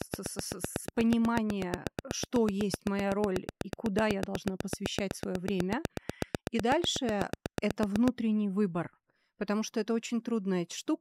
со, со, с понимания, что есть моя роль и куда я должна посвящать свое время. И дальше это внутренний выбор, потому что это очень трудная